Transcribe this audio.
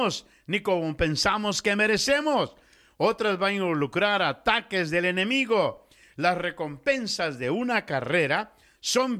ni como pensamos que merecemos otras van a involucrar ataques del enemigo. Las recompensas de una carrera son